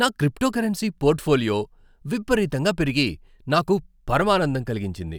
నా cryptocurrency portfolio విపరీతంగా పెరిగి నాకు పరమానందం కలిగించింది.